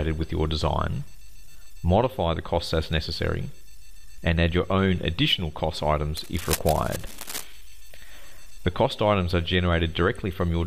with your design, modify the costs as necessary, and add your own additional cost items if required. The cost items are generated directly from your